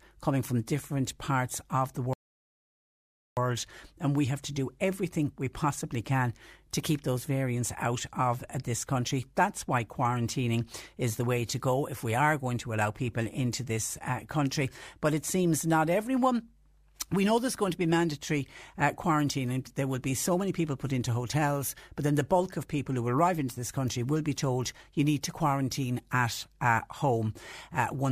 coming from different parts of the world, and we have to do everything we possibly can to keep those variants out of this country. That's why quarantining is the way to go if we are going to allow people into this uh, country. But it seems not everyone we know there's going to be mandatory uh, quarantine and there will be so many people put into hotels, but then the bulk of people who arrive into this country will be told you need to quarantine at uh, home uh, once